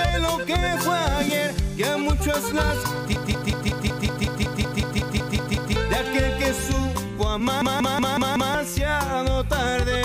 de lo que fue ayer, Que mucho muchos lastimado Que que supo amarte demasiado tarde